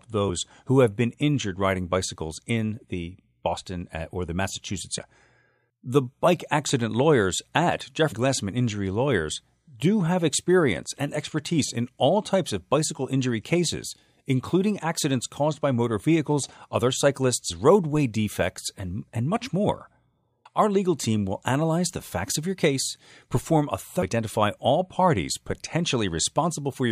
those who have been injured riding bicycles in the Boston uh, or the Massachusetts The bike accident lawyers at Jeffrey Glassman Injury Lawyers do have experience and expertise in all types of bicycle injury cases, including accidents caused by motor vehicles, other cyclists, roadway defects, and, and much more. Our legal team will analyze the facts of your case, perform a thorough identify all parties potentially responsible for